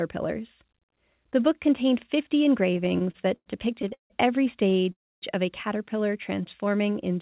Caterpillars. The book contained 50 engravings that depicted every stage of a caterpillar transforming into